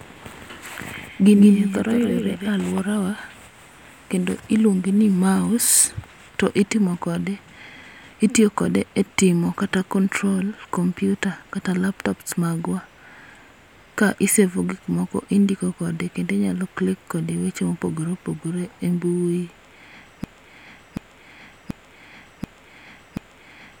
Giniye thoro yudore e alworawa, kendo iluonge ni maus, to itimo kode, itiyo kode e timo kata control kompiuta kata laptops magwa. Ka i save o gik moko indiko kode kendo inyalo click kode weche mopogore opogore e mbui,